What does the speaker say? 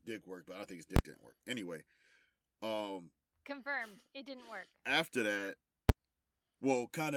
dick work, but I think his dick didn't work. Anyway, um, confirmed it didn't work. After that, well, kind